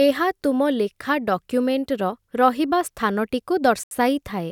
ଏହା ତୁମ ଲେଖା ଡକ୍ୟୁମେଣ୍ଟର ରହିବା ସ୍ଥାନଟିକୁ ଦର୍ଶାଇଥାଏ ।